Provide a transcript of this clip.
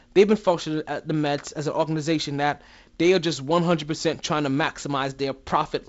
They've been functioning at the Mets as an organization that they are just 100% trying to maximize their profit